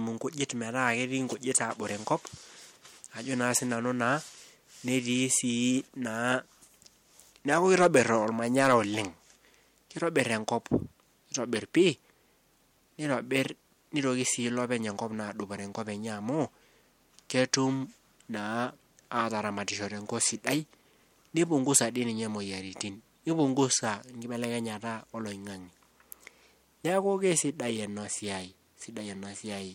inkujit metaa ketii inkujit aabore enkop, ajo naa sii nanu naa, netii si naa, neaku keitobir olmanyara oleng, keitobirr enkop, keitobirr pii neitobirr, neitokii si elopeny enkop aadupore nkop enyee amuu ketum na aataramatisho tenkop sidai, neipungusa dei rei ninye imoyiaritin. Neipungusa enkibelekenyata eloing'ang'e. Neaku kesidai ena siai, esidai ena siai.